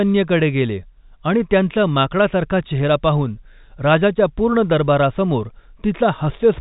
राजकन्येकडे गेले आणि त्यांचा माकडासारखा चेहरा पाहून राजाच्या पूर्ण दरबारासमोर तिचा हास्यस्फोट